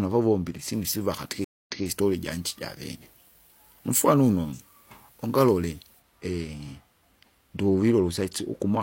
vavombile isyinu siva katika historia ijanchi javenye, mfwanuno ungalole, ndowilo ulusaisi ukumwaka